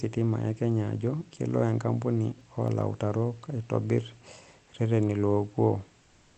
ositima e Kenya ajoo kelo enkapuni o lautarok aitobir ireteni loopuo